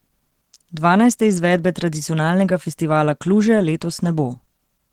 Dvanajste izvedbe tradicionalnega festivala Kluže letos ne bo.